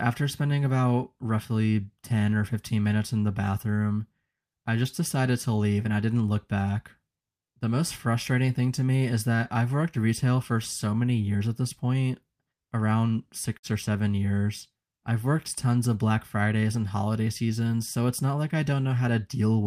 after spending about roughly 10 or 15 minutes in the bathroom, I just decided to leave and I didn't look back. The most frustrating thing to me is that I've worked retail for so many years at this point around six or seven years. I've worked tons of Black Fridays and holiday seasons, so it's not like I don't know how to deal